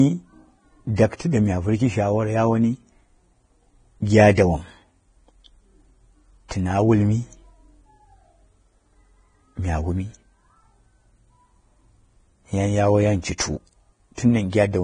dakta dan mya virki shawara yawani gya dawom ta nay a wulmi, mya wumi yan yawan chitu, tun ɗan gya dawon